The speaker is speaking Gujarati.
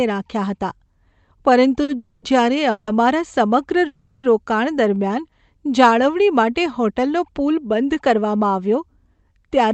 રાખ્યા હતા પરંતુ જ્યારે અમારા સમગ્ર રોકાણ દરમિયાન જાળવણી માટે હોટલનો પૂલ બંધ કરવામાં આવ્યો, ત્યારે